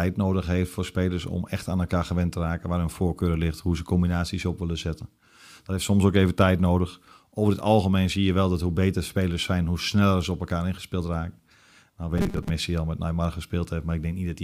tijd nodig heeft voor spelers om echt aan elkaar gewend te raken waar hun voorkeur ligt, hoe ze combinaties op willen zetten. Dat heeft soms ook even tijd nodig. Over het algemeen zie je wel dat hoe beter spelers zijn, hoe sneller ze op elkaar ingespeeld raken. Nou weet ik dat Messi al met Neymar gespeeld heeft, maar ik denk niet dat die